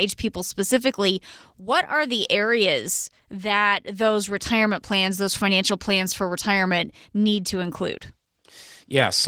age people specifically, what are the areas that those retirement plans, those financial plans for retirement need to include? Yeah,